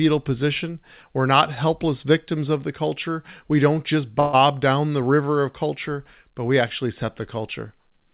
fetal position. We're not helpless victims of the culture. We don't just bob down the river of culture, but we actually set the culture.